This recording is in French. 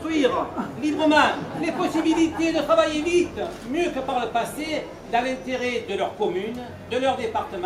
construire librement les possibilités de travailler vite, mieux que par le passé, dans l'intérêt de leur commune, de leur département,